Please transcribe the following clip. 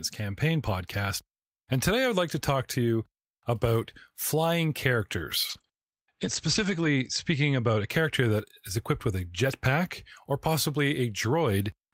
campaign podcast. And today I would like to talk to you about flying characters. And specifically speaking about a character that is equipped with a jetpack or possibly a droid